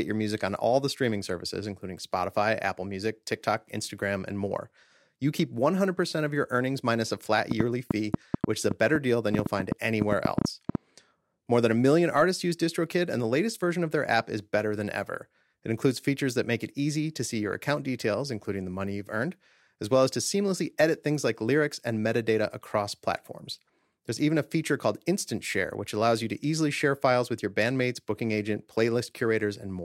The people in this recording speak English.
your music on all the streaming services, including Spotify, Apple Music, TikTok, Instagram, and more. You keep 100% of your earnings minus a flat yearly fee, which is a better deal than you'll find anywhere else. More than a million artists use DistroKid, and the latest version of their app is better than ever. It includes features that make it easy to see your account details, including the money you've earned, as well as to seamlessly edit things like lyrics and metadata across platforms. There's even a feature called Instant Share, which allows you to easily share files with your bandmates, booking agent, playlist curators, and